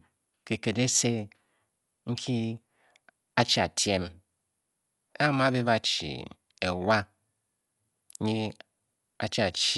kiked esi nki a chi a tiem, a mu a be ba chi ewa nyi a chi a